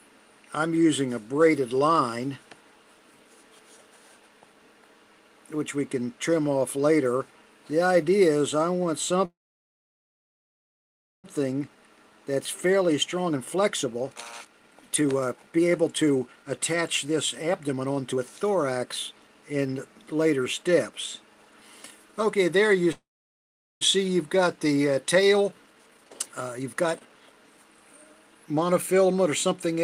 I'm using a braided line which we can trim off later. The idea is I want something that's fairly strong and flexible to uh, be able to attach this abdomen onto a thorax in later steps. Okay, there you see you've got the uh, tail, uh, you've got monofilament or something